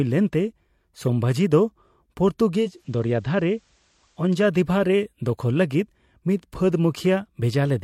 ᱞᱮᱱᱛᱮ, ᱥᱚᱸᱵᱷᱟᱡᱤ ᱫᱚ ᱯᱚᱨᱛᱩᱜᱤᱡᱽ ᱫᱚᱨᱭᱟ ᱫᱷᱟᱨᱮ ᱚᱸᱧᱡᱟᱫᱤᱵᱷᱟ ᱨᱮ ᱫᱚᱠᱷᱚᱞ ᱞᱟᱹᱜᱤᱫ ᱢᱤᱫ ᱯᱷᱟᱹᱫᱽ ᱢᱩᱠᱷᱤᱭᱟᱹ ᱵᱷᱮᱡᱟ ᱞᱮᱫᱮᱭᱟ